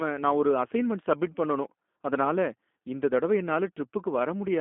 நான் ஒரு assignment submit பண்ணனும். அதனால, இந்த தடவ என்னால ட்ரிப்புக்கு வர முடியாது.